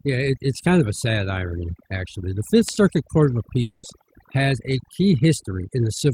Yeah, it, it's kind of a sad irony, actually. The Fifth Circuit Court of Appeals has a key history in the civil